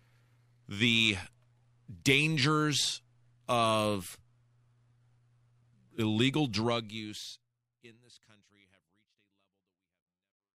the dangers of illegal drug use in this country have reached a level that we have never